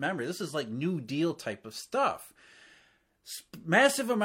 memory. This is like New Deal type of stuff. Massive